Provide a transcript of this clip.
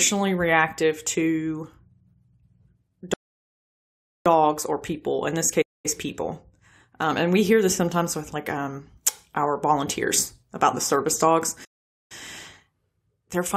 traditionally reactive to dogs or people, in this case, people? Um, and we hear this sometimes with like um, our volunteers about the service dogs. They're fine